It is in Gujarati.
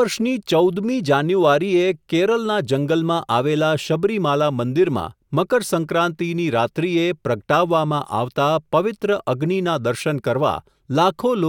વર્ષની ચૌદ મી જાન્યુવારીએ, કેરલના જંગલમાં આવેલા શબરીમાલા મંદિરમાં, મકરસંક્રાંતિની રાત્રિએ, પ્રગટાવવામાં આવતા, પવિત્ર અગ્નિના દર્શન કરવા, લાખો